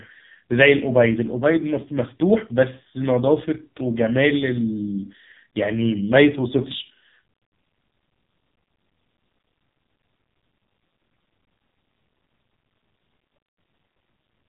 زي الأوبايد الأوبايد مف- مفتوح بس نظافة وجمال ال... يعني ما يتوصفش